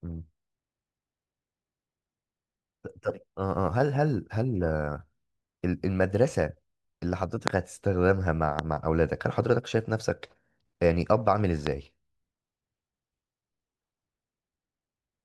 مم. طب اه اه هل هل هل ال- المدرسة اللي حضرتك هتستخدمها مع مع اولادك هل حضرتك شايف نفسك يعني اب عامل ازاي